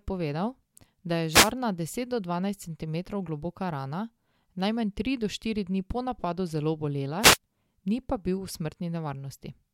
povedal, da je Žarna deset do dvanajst centimetrov globoka rana najmanj tri do štiri dni po napadu zelo bolela, ni pa bil v smrtni nevarnosti.